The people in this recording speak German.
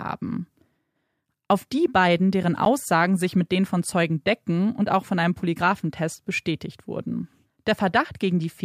haben? Auf die beiden, deren Aussagen sich mit denen von Zeugen decken und auch von einem Polygraphentest bestätigt wurden. Der Verdacht gegen die vier